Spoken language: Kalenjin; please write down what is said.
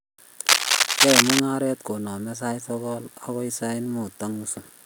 yoe mung'aret koname sait sokol agoi sait mut ak nusu